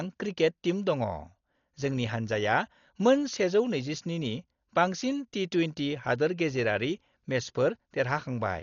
Cricket team दङ। जोंनि हान्जाया मोन 127 नि बांसिन टी-20 हादोर-गेजेरारि मेचफोर देरहाखांबाय।